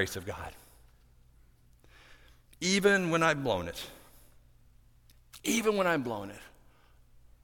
grace of God. Even when I've blown it, even when I've blown it.